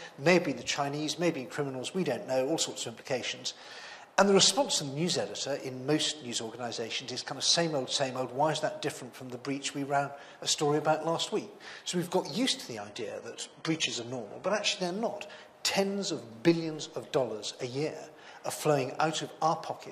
maybe the Chinese, maybe criminals, we don't know, all sorts of implications. And the response from the news editor in most news organisations is kind of same old, same old. Why is that different from the breach we ran a story about last week? So we've got used to the idea that breaches are normal, but actually they're not. Tens of billions of dollars a year are flowing out of our pockets